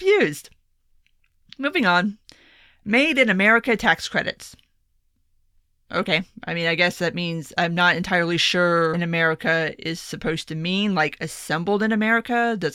confused. Moving on. Made in America tax credits. Okay. I mean, I guess that means I'm not entirely sure in America is supposed to mean. Like, assembled in America? Does